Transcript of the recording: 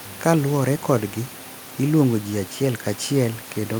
Kaluwore kodgi, iluongo ji achiel ka achiel kendo